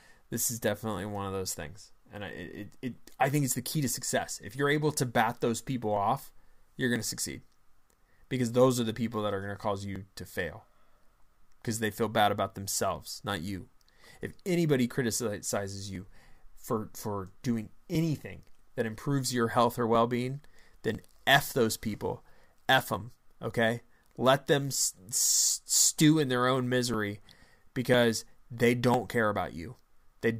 this is definitely one of those things, and I, it, it I think it's the key to success. If you're able to bat those people off, you're going to succeed, because those are the people that are going to cause you to fail, because they feel bad about themselves, not you. If anybody criticizes you for for doing anything that improves your health or well-being, then f those people, f them. Okay, let them s- s- stew in their own misery because they don't care about you. They